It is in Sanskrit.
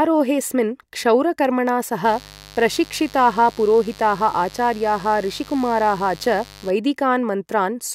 समारोहेस्मिन् क्षौरकर्मणा सह, प्रशिक्षिताः पुरोहिताः, आचार्याः, ऋषिकुमाराः च वैदिकान् मन्त्रान्